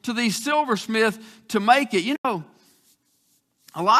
to these silversmiths to make it. You know, a lot